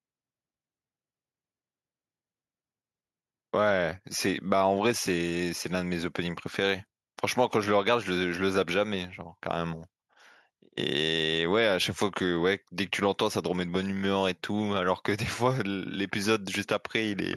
Ouais, c'est bah en vrai, c'est c'est l'un de mes openings préférés. Franchement, quand je le regarde, je le, je le zappe jamais, genre carrément. Et ouais, à chaque fois que ouais, dès que tu l'entends, ça te remet de bonne humeur et tout, alors que des fois l'épisode juste après, il est